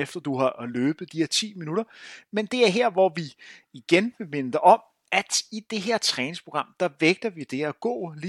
efter du har løbet de her 10 minutter. Men det er her, hvor vi igen vil minde dig om, at i det her træningsprogram, der vægter vi det at gå lige